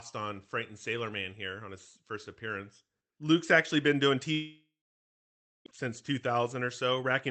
on Fright and Sailor Man here on his first appearance, Luke's actually been doing TV since 2000 or so, racking